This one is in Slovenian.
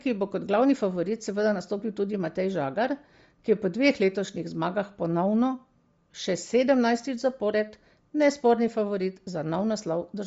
bo kot glavni favorit seveda nastopil tudi Matej Žagar, ki je po dveh letošnjih zmagah ponovno, še sedemnajstič zapored, nesporni favorit za nov naslov